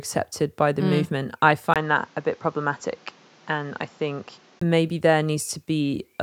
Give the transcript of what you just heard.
accepted by the mm. movement. I find that a bit problematic. And I think maybe there needs to be